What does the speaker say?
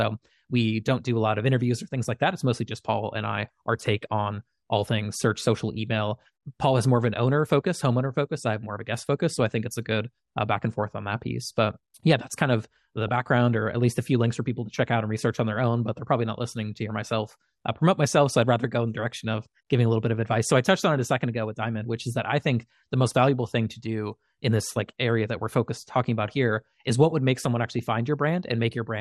So we don't do a lot of interviews or things like that. It's mostly just Paul and I, our take on all things search, social, email. Paul has more of an owner focus, homeowner focus. I have more of a guest focus. So I think it's a good uh, back and forth on that piece. But yeah, that's kind of the background or at least a few links for people to check out and research on their own, but they're probably not listening to hear myself uh, promote myself. So I'd rather go in the direction of giving a little bit of advice. So I touched on it a second ago with Diamond, which is that I think the most valuable thing to do in this like area that we're focused talking about here is what would make someone actually find your brand and make your brand